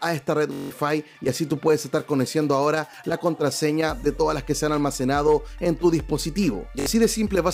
a esta red Wi-Fi y así tú puedes estar conociendo ahora la contraseña de todas las que se han almacenado en tu dispositivo. Y así de simple vas